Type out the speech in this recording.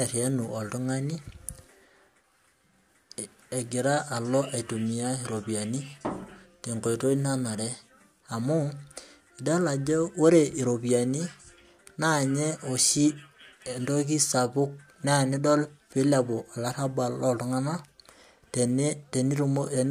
teniatiyianu oltungani, egira alo aitumia iropiyiani te nkoitoi nanare. amu, idol ajo ore iropiyiani, naa ninye oshi entoki sapuk, neya nidol, pee ilepu olarabal looltunganak tenidol